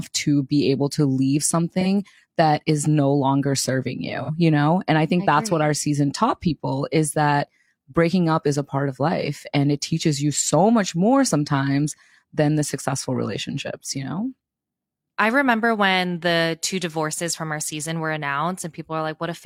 to be able to leave something that is no longer serving you, you know? And I think I that's what our season taught people is that breaking up is a part of life and it teaches you so much more sometimes than the successful relationships, you know? I remember when the two divorces from our season were announced and people are like, what a fail